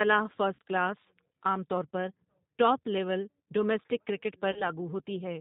اصطلاح 'first class' عام طور پر ٹاپ لیول ڈومیسٹک کرکٹ پر لاگو ہوتی ہے۔